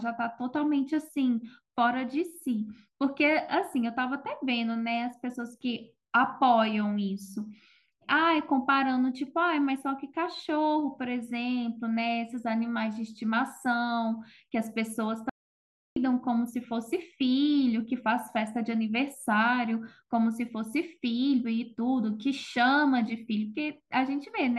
já está totalmente assim, fora de si. Porque, assim, eu estava até vendo, né, as pessoas que apoiam isso. Ai, comparando, tipo, ai, mas só que cachorro, por exemplo, né? Esses animais de estimação, que as pessoas cuidam como se fosse filho, que faz festa de aniversário como se fosse filho e tudo, que chama de filho, porque a gente vê, né?